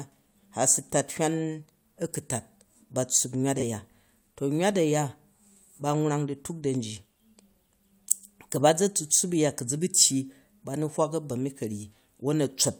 hat su tat hywan akutat batsuup nywataya. To mywat aya ban wrang dutuk dan ji ku ba ʒa tsu tsuup aya, ku zu bu tyyi ba na truwok a ban mi kayyi won a tsaf,